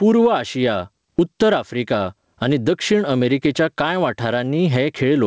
पूर्व आशिया, उत्तर आफ्रिका आनी दक्षिण अमेरिकेच्या कांय वाठारांनीय हे खेळ